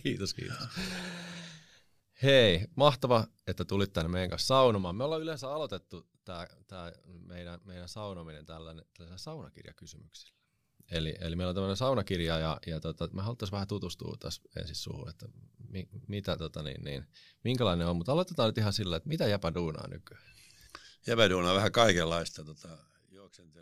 kiitos, kiitos. Hei, mahtava, että tulit tänne meidän kanssa saunomaan. Me ollaan yleensä aloitettu tämä meidän, meidän saunominen tällä tällaisella saunakirjakysymyksillä. Eli, eli meillä on tämmöinen saunakirja ja, ja tota, me haluttaisiin vähän tutustua tässä ensin suuhun, että mi, mitä, tota, niin, niin, minkälainen on. Mutta aloitetaan nyt ihan sillä, että mitä jäpä duunaa nykyään? Jäpä duunaa vähän kaikenlaista. Tota, juoksentelee